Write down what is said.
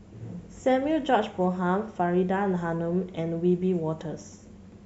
Samuel George Bonham Faridah Hanum and Wiebe Wolters